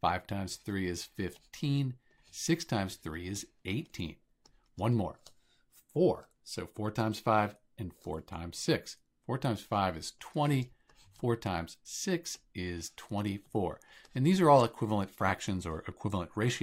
5 times 3 is 15. 6 times 3 is 18. One more, 4. So 4 times 5 and 4 times 6. 4 times 5 is 20. 4 times 6 is 24. And these are all equivalent fractions or equivalent ratios